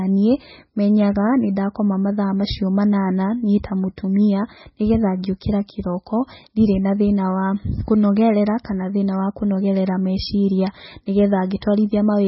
niĩ menyaga nĩ ndakoma mathaa macio manana, niĩ ta mũtumia, nĩ getha ngĩũkĩra kĩroko, ndirĩ na thĩna wa kũnogerera kana thĩna wa kũnogerera meciria. Nĩ getha ngĩtwarithia maũndũ